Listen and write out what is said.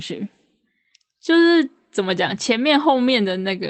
绪？就是怎么讲？前面后面的那